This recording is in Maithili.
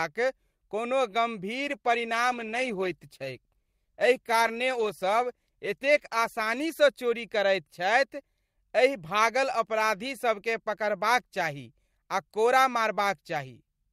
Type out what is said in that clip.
कोनो गम्भीर परिणाम नहि होइत छैक, एहि कारणेँ ओसभ एतेक आसानीसँ चोरी करैत छथि। एहि भागल अपराधीसभकेँ पकड़बाक चाही आ कोड़ा मारबाक चाही।